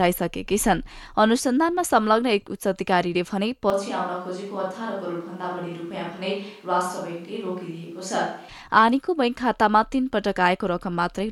भित्राइसकेकी छन् अनुसन्धानमा संलग्न एक उच्च अधिकारीले भने पछि आउन खोजेको अठार करोड़ भन्दा बढी रूपियाँ भने राष्ट्र बैंकले रोकिदिएको छ आनीको बैंक खातामा तीन पटक आएको रकम मात्रै